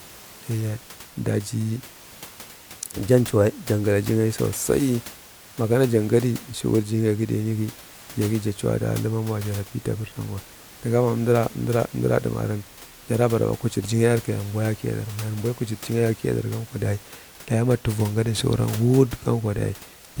daye ajon chuwa jan gla ajigan sosai, makana jagadi sheur jigan ghi thāgth neglbi jaghi da chuwa da lumma ma wa jatu peta kretan negan ma umdura thūgth re jara bara ba kuchir jingah are kajoi boawi akiya dar, major bowi kuchi jiganh a kiya dar gam ko daye ma tuvo gadi sheurn voud gan ko daye ja